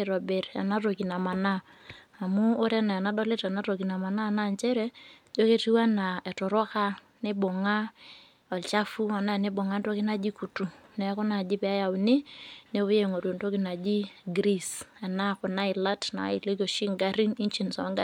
aitobir enatoki namanaa amu ore ana anadolita enatoki namanaa na nchere ijo ketou ana etaroko nibunga olchafu nibunga antoki naji kutu nepuoi aingoru entoki naji greece nepuoibaingoru kuna ila oshi naelekie njini